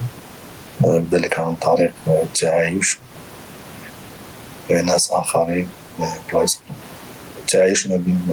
ودلك عن طريق التعايش مع يعني ناس اخرين من بلايص خرا التعايش ما بين